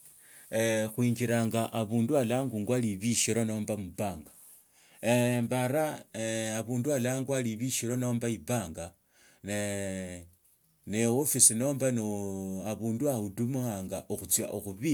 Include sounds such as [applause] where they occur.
[hesitation] huinjilanga abundu alangwanya libishira nomba mubank, embaraa [hesitation] abundu alangwa libishira nomba ebank nee nehufisi nomba na abundu ho ahudumuanga okhutsia okhubikha